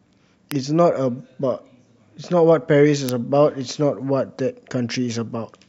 it's not it's not what Paris is about it's not what that country is about